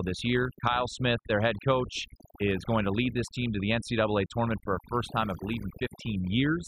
this year. Kyle Smith, their head coach, is going to lead this team to the NCAA tournament for a first time, I believe, in 15 years